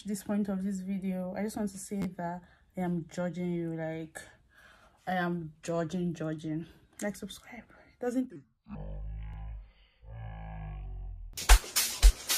this point of this video i just want to say that i am judging you like i am judging judging like subscribe it doesn't